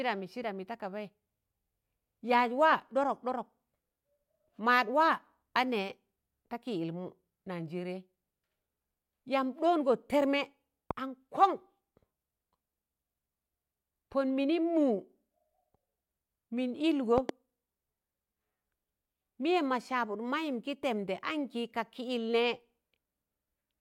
sịdamị sịdamị ta kabaị, yaaz waa ɗọdọk ɗọdọk, maad waa a nẹẹ ta kịyịlmụ Naijẹriyai, yamb ɗọọngọ tẹrmẹ, an kọṇ, pọn mịnịm mụụ, mịn ịlgọ, mịyẹm ma saabụd mayịm gi tẹmdẹ, ankị ka kịyịl nẹẹ,